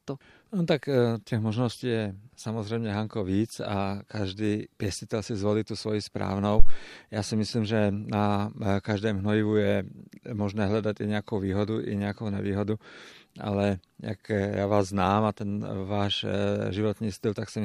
to? No, tak eh, těch možností je samozřejmě Hanko víc a každý pěstitel si zvolí tu svoji správnou. Já si myslím, že na eh, každém hnojivu je možné hledat i nějakou výhodu, i nějakou nevýhodu, ale jak eh, já vás znám a ten váš životní styl, tak si